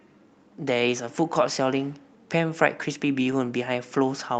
there is a food court selling pan fried crispy Bee Hoon behind Flo's